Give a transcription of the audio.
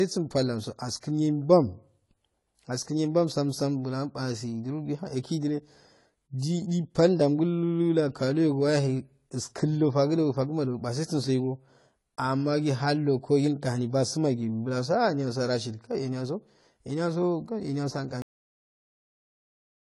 paidaso askul nyo yo nbamin askul nayeyo mbban tsam tsam bulan base ndi hayi ekki gibvedi ji paida ndakaluwe leya elstullfaguma nto pasesun sowa amma gi hall okogi ani bass megu kayi eniyugo rashidu kayi eniyaso eniyyaso ahuu ngani